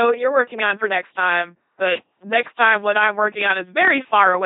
know what you're working on for next time, but next time, what I'm working on is very far